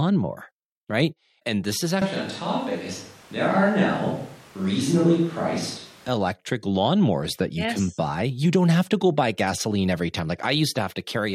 lawnmower, right? And this is actually on topic is there are now reasonably priced electric lawnmowers that you yes. can buy. You don't have to go buy gasoline every time. Like I used to have to carry